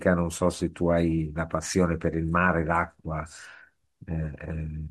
non so se tu hai la passione per il mare, l'acqua. eh, eh,